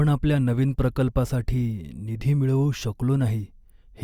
आपल्या नवीन प्रकल्पासाठी निधी मिळवू शकलो नाही